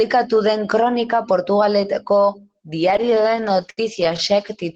Publikatu den kronika Portugaleko Diario de Noticias-ek